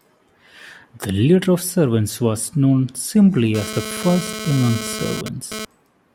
The leader of the Servants was known simply as the First Amongst Servants.